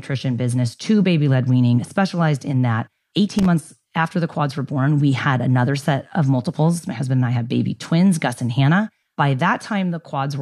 nutrition business to baby led weaning, specialized in that. 18 months after the quads were born, we had another set of multiples. My husband and I have baby twins, Gus and Hannah. By that time, the quads